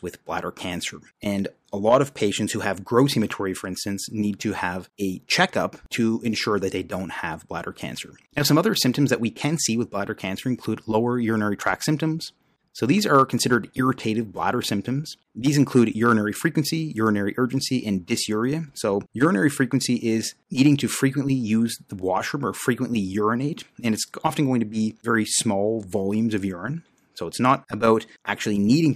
with bladder cancer. And a lot of patients who have gross hematuria, for instance, need to have a checkup to ensure that they don't have bladder cancer. Now, some other symptoms that we can see with bladder cancer include lower urinary tract symptoms, so these are considered irritative bladder symptoms. These include urinary frequency, urinary urgency, and dysuria. So urinary frequency is needing to frequently use the washroom or frequently urinate, and it's often going to be very small volumes of urine. So it's not about actually needing